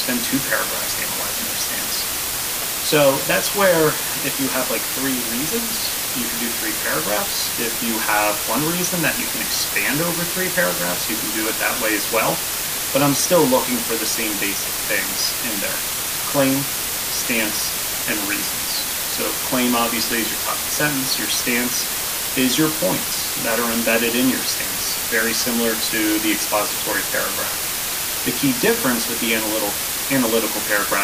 spend two paragraphs analyzing your stance. So that's where, if you have like three reasons, you could do three paragraphs. If you have one reason that you can expand over three paragraphs, you can do it that way as well. But I'm still looking for the same basic things in there claim, stance, and reasons. So, claim obviously is your topic sentence, your stance is your points that are embedded in your stance, very similar to the expository paragraph. The key difference with the analytical analytical paragraph